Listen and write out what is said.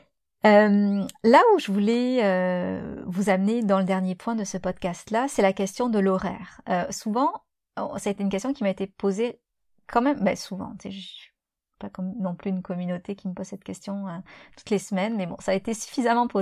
Euh, là où je voulais euh, vous amener dans le dernier point de ce podcast-là, c'est la question de l'horaire. Euh, souvent, oh, ça a été une question qui m'a été posée quand même, ben souvent, pas comme non plus une communauté qui me pose cette question hein, toutes les semaines, mais bon, ça a été suffisamment